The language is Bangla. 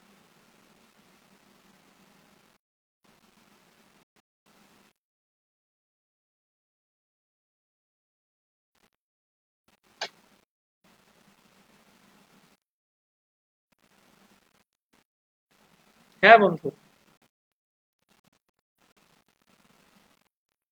হ্যাঁ বন্ধু